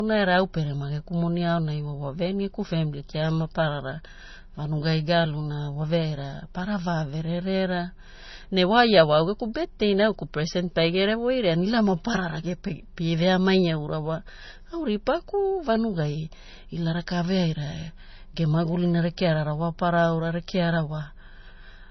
auna era au pere mageku moni aonai wa geku femili kia mapaara vanugai gaaluna woveaina para vaa verere. Ne waia wa au geku betdei ne au geku presen paigere woiria, ila mapaara pia veamai aura wa au ripaku vanuai ila raka veaira gemagulina. Rekeara rawapara aura, rekeara wa,